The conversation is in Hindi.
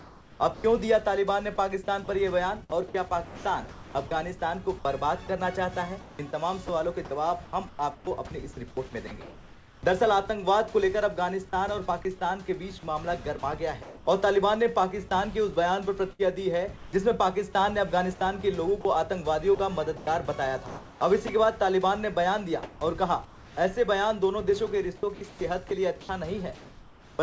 लगा अब क्यों दिया तालिबान ने पाकिस्तान पर यह बयान और क्या पाकिस्तान अफगानिस्तान को बर्बाद करना चाहता है इन तमाम सवालों के जवाब हम आपको अपनी इस रिपोर्ट में देंगे दरअसल आतंकवाद को लेकर अफगानिस्तान और पाकिस्तान के बीच मामला गर्मा गया है और तालिबान ने पाकिस्तान के उस बयान पर प्रतिक्रिया दी है जिसमें पाकिस्तान ने अफगानिस्तान के लोगों को आतंकवादियों का मददगार बताया था अब इसी के बाद तालिबान ने बयान दिया और कहा ऐसे बयान दोनों देशों के रिश्तों की सेहत के लिए अच्छा नहीं है